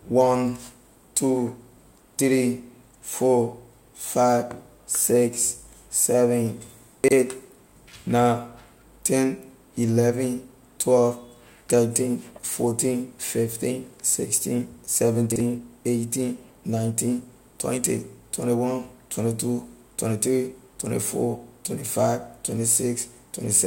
one, two, three, four, five, six, seven, eight, nine, ten, eleven, twelve, thirteen, fourteen, fifteen, sixteen, seventeen, eighteen, nineteen, twenty, twenty-one, twenty-two, twenty-three, twenty-four, twenty-five, twenty-six, twenty-seven,